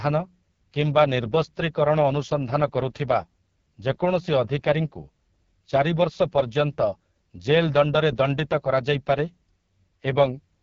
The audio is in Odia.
କିମ୍ବା ନିର୍ବସ୍ତ୍ରୀକରଣ ଅନୁସନ୍ଧାନ କରୁଥିବା ଯେକୌଣସି ଅଧିକାରୀଙ୍କୁ ଚାରି ବର୍ଷ ପର୍ଯ୍ୟନ୍ତ ଜେଲ୍ ଦଣ୍ଡରେ ଦଣ୍ଡିତ କରାଯାଇପାରେ ଏବଂ